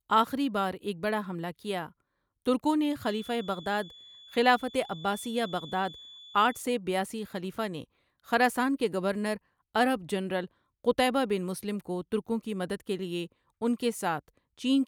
آخری بار ایک بڑا حملہ کیا ترکوں نے خلیفہ بغداد خلافت عباسیہ بغداد آٹھ ؎ سے بیاسی خلیفہ نے خراسان کے گورنر عرب جنرل قطیبہ بن مسلم کو ترکوں کی مدد کے لیے ان کے ساتھ چین